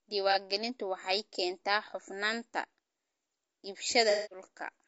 Diiwaangelintu waxay keentaa hufnaanta iibsashada dhulka.